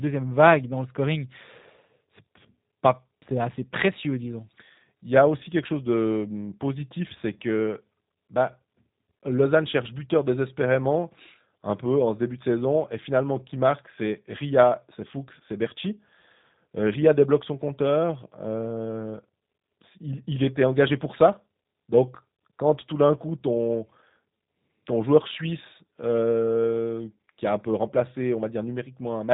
deuxième vague dans le scoring, c'est assez précieux, disons. Il y a aussi quelque chose de hum, positif, c'est que bah, Lausanne cherche buteur désespérément, un peu en ce début de saison, et finalement qui marque, c'est Ria, c'est Fuchs, c'est Berchi. Euh, Ria débloque son compteur, il, il était engagé pour ça, donc quand tout d'un coup ton ton joueur suisse euh, qui a un peu remplacé, on va dire numériquement, un